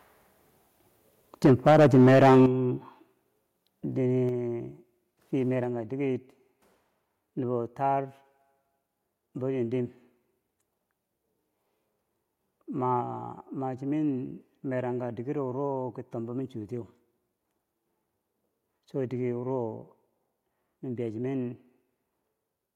chin fara chi merang e- e nini fiye meranka diken nubo taar bo chi dim ma- ma chine meranka dikero wuro ki tombou machotiyeu cho diken wuro ma biya chinen